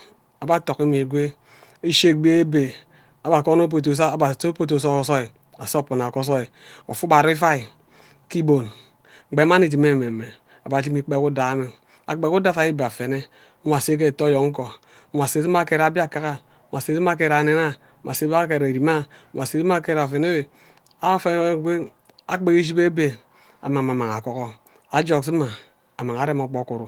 abeh athok mme akwe ishe egbe ebeh aba agan obodo za akwon ododo sogo ozoi obuna jce ozoi ofe ugbani ivai ke igbon egbi mani idim ememe abeh adim ikpek uda abeh akpek uda jake ebeh afene nkwa ase ke etho onyong nko nkwe ase erima aged mbiaka nkwa ase erima aged onne akwe ase erima aged erima nkwa ase arima aged oven enwe akpek ishibi ebeh amang mme amang agugor aye ozom amang arem okpogoru